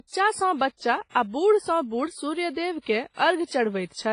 बच्चासँ बच्चा आ बूढ़सँ बूढ़ सूर्यदेवकेँ अर्घ्य चढ़बैत छथि।